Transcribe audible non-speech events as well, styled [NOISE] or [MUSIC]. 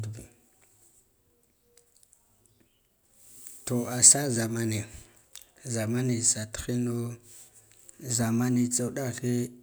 [HESITATION] to a sa zam ane zamane sa dihino zamani tsa uda he